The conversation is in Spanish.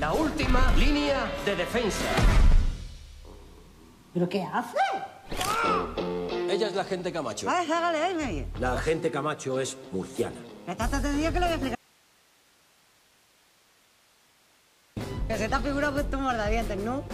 La última línea de defensa. ¿Pero qué hace? Ella es la gente Camacho. Eh, la gente Camacho es murciana. Me de que lo voy a explicar Que se te ha figurado que ¿no?